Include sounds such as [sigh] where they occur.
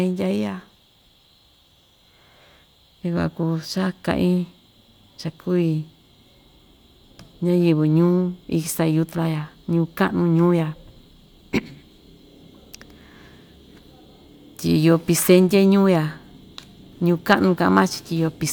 ndyaia, yukuan kuu cha kaꞌin chakui ñayɨvɨ ñuu ixtayutla ya ñuu kaꞌnu ñuu ya [noise] tyi iyo pisendye ñuua ñuu kaꞌnu kaꞌan maa‑chi tyi iyo